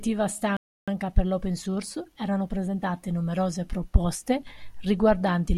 Stanca per l'open source erano presentate numerose proposte riguardanti